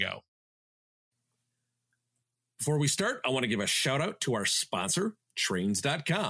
go. Before we start, I want to give a shout out to our sponsor, trainz.com.